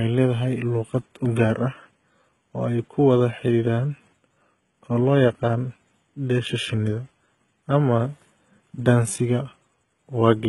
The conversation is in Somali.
leedahay luqad u gaar ah oo ay ku wada xidhiidhaan, oo loo yaqaan "dheesha shinnida" ama "Dansiga Waggle".